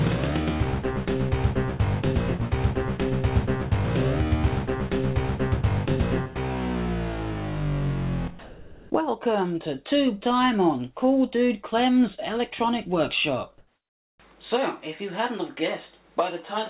Welcome to Tube Time on Cool Dude Clem's Electronic Workshop. So, if you hadn't have guessed, by the title